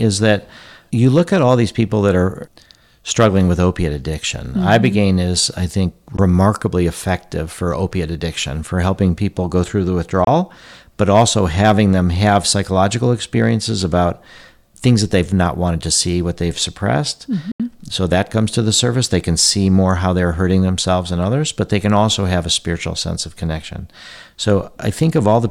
is that you look at all these people that are struggling with opiate addiction. Mm-hmm. Ibogaine is, I think, remarkably effective for opiate addiction, for helping people go through the withdrawal, but also having them have psychological experiences about things that they've not wanted to see, what they've suppressed. Mm-hmm. So that comes to the surface. They can see more how they're hurting themselves and others, but they can also have a spiritual sense of connection. So I think of all the